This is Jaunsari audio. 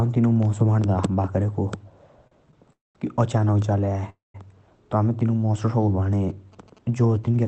हौ। तीनुक मोसो भांडा बकरे को। जो भी